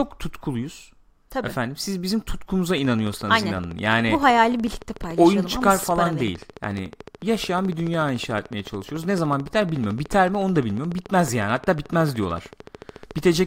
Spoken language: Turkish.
Çok tutkuluyuz. Tabii. Efendim siz bizim tutkumuza inanıyorsanız Aynen. inanın. Yani bu hayali birlikte paylaşalım. Oyun çıkar falan değil. Yani yaşayan bir dünya inşa etmeye çalışıyoruz. Ne zaman biter bilmiyorum. Biter mi onu da bilmiyorum. Bitmez yani. Hatta bitmez diyorlar. Bitecek